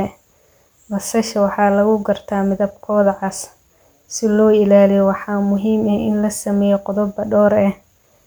Basasha waxa lagu garta midabkooda cas si loo ilaaliyo waxaa muhiim eh in lasameeyo qodoba dhowr eh